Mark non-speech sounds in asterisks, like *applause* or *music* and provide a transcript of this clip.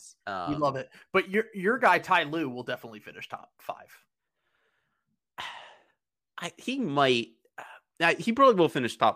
Um, we love it. But your your guy Ty Lue will definitely finish top five. *sighs* I, he might. Uh, he probably will finish top